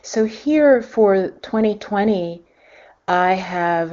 So, here for 2020, I have